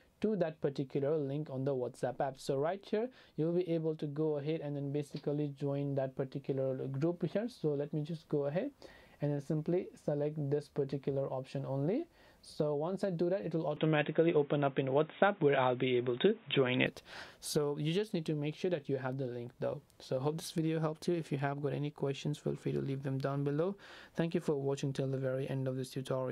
to that particular link on the whatsapp app so right here you'll be able to go ahead and then basically join that particular group here so let me just go ahead and then simply select this particular option only so once i do that it will automatically open up in whatsapp where i'll be able to join it so you just need to make sure that you have the link though so hope this video helped you if you have got any questions feel free to leave them down below thank you for watching till the very end of this tutorial